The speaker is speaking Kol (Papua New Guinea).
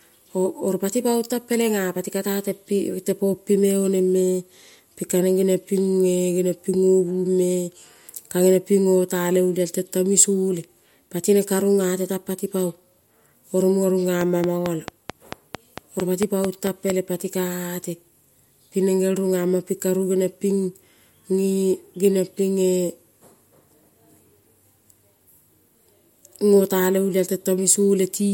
Oro pati paong tang pelenges pati kata tempe pompe me onenges, ping kaneng ngeniong ping ngobung mea, ka ngeniong ping ngo te le olial tentomi sole. Pati neng ka rung ea te tang pa ong, oro mungo rungea ma mongo lo. Oro pati paong tang peleng pati ka eate, tineng gerel ningeama ping karu geniong ping nge ngeniong pinge ngo te le olial tentoni sole ti